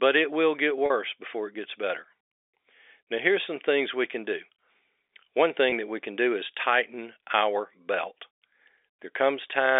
but it will get worse before it gets better. Now, here's some things we can do. One thing that we can do is tighten our belt. There comes times